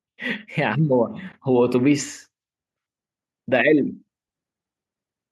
يا عم هو هو اتوبيس ده علم